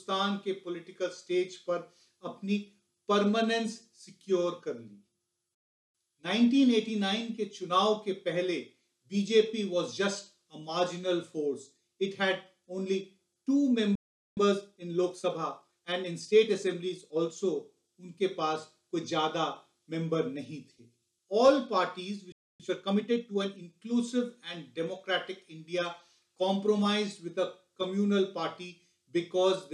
हिंदुस्तान के political stage पर अपनी परमानेंस सिक्योर कर ली 1989 के चुनाव के पहले BJP was just a marginal force it had only two members in Lok Sabha and in state assemblies also उनके पास कोई ज्यादा मेंबर नहीं थे all parties which are committed to an inclusive and democratic India compromise with a communal party because